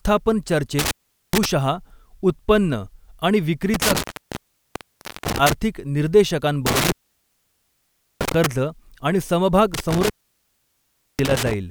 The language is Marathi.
व्यवस्थापन चर्चेत बहुशहा, उत्पन्न आणि विक्रीचा आर्थिक निर्देशकांबरोबरीने कर्ज आणि समभाग जाईल.